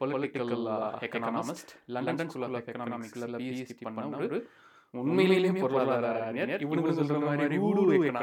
political economist London school of எக்கனாமிக்ஸில் PhD பண்ண ஒரு உண்மையிலுமே பொருளாதார அறிஞர் இவனுங்க சொல்கிற மாதிரி ஊடு